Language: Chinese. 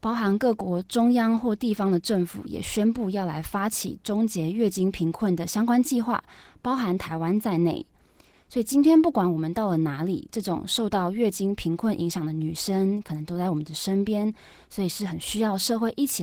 包含各国中央或地方的政府也宣布要来发起终结月经贫困的相关计划，包含台湾在内。所以今天不管我们到了哪里，这种受到月经贫困影响的女生可能都在我们的身边，所以是很需要社会一起